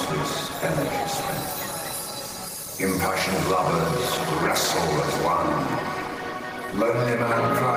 useless energy spent. Impassioned lovers wrestle as one. Lonely man cries